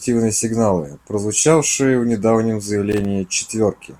позитивные сигналы, прозвучавшие в недавнем заявлении «четверки».